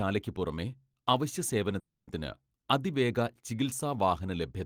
പുറമെ അവശ്യസേവനത്തിന് അതിവേഗ ചികിത്സാവാഹനലഭ്യത